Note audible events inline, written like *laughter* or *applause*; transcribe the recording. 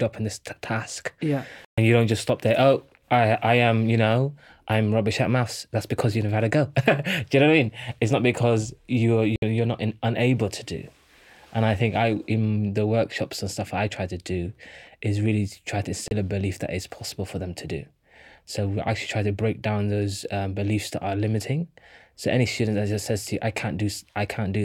up in this t- task yeah and you don't just stop there oh i i am you know I'm rubbish at maths. That's because you never had a go. *laughs* do you know what I mean? It's not because you're you're, you're not in, unable to do. And I think I in the workshops and stuff I try to do is really try to instill a belief that it's possible for them to do. So we actually try to break down those um, beliefs that are limiting. So any student that just says to you, "I can't do, I can't do